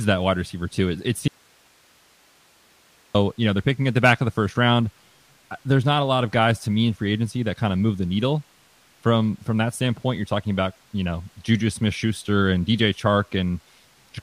that wide receiver too. It, it seems So you know they're picking at the back of the first round. Uh, there's not a lot of guys to me in free agency that kind of move the needle from from that standpoint. You're talking about you know Juju Smith Schuster and DJ Chark and